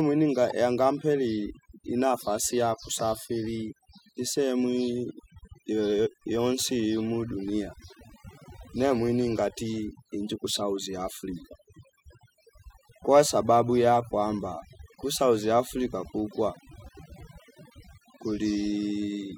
mwini nga yanga mpeli inafasi ya kusafili isehemu ii iyoyo yonsi imu dunia nia mwini ngati injuku Sauzi Africa kwasababu ya kwamba ku Sauzi Africa kukwaa kulii